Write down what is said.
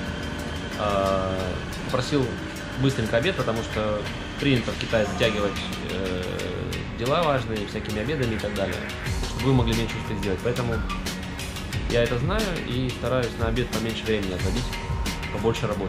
А, попросил быстренько обед, потому что принято в Китае затягивать э, дела важные, всякими обедами и так далее, чтобы вы могли меньше успеть сделать. Поэтому я это знаю и стараюсь на обед поменьше времени отводить, побольше работать.